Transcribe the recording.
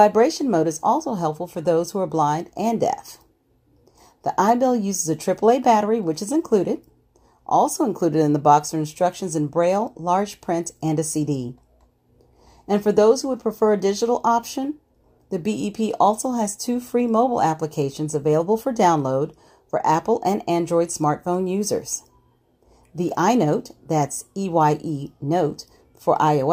vibration mode is also helpful for those who are blind and deaf. The iBill uses a AAA battery, which is included. Also included in the box are instructions in Braille, large print, and a CD. And for those who would prefer a digital option, the BEP also has two free mobile applications available for download for Apple and Android smartphone users. The EyeNote, that's EYE Note, for